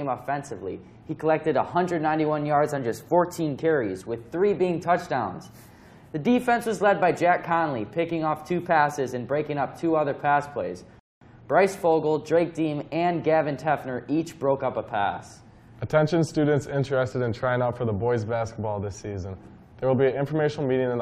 offensively. He collected 191 yards on just 14 carries, with three being touchdowns. The defense was led by Jack Conley, picking off two passes and breaking up two other pass plays. Bryce Fogle, Drake Deem, and Gavin Tefner each broke up a pass. Attention students interested in trying out for the boys basketball this season. There will be an informational meeting in